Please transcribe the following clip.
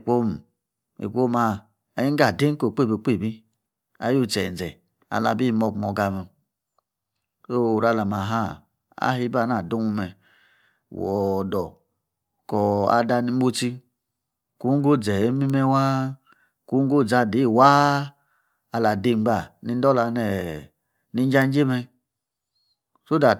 awu ngo ade niko okpebi, okpebi alutse anze akbi imoga imoga mee. Ko oru alamah aba ana adun mme wodor ka ada ni motsi kan ngozii imime waa kon ngo zii adaei waa alah demgba ni dolah neh? Jan jei me so that